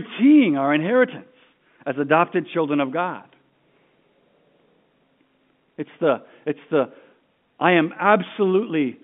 guaranteeing our inheritance as adopted children of God. It's the, it's the I am absolutely